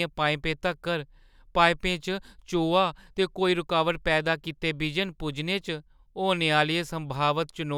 पाइपें तगर पाइपें च चोआ ते कोई रुकावट पैदा कीते बिजन पुज्जने च होने आह्‌लियें संभावत